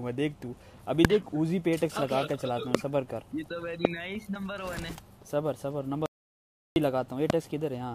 देख तू अभी देख उजी पे एटक्स लगा के चलाता हूँ सबर कर ये तो वेरी नाइस नंबर वन है सबर सबर नंबर लगाता हूँ एटक्स किधर है हाँ